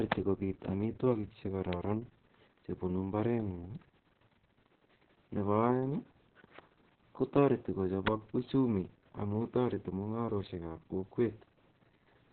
toreti kobiit amitwokik chekororon chebunu mbareng'ung, neboo oeng kotoreti kochobok uchumi amuun toreti mung'aroishekab kokwet